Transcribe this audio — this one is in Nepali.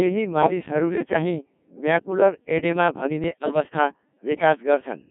केही मानिसहरूले चाहिँ म्याकुलर एडेमा भनिने अवस्था विकास गर्छन्।